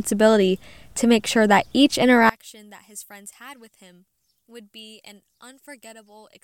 responsibility to make sure that each interaction that his friends had with him would be an unforgettable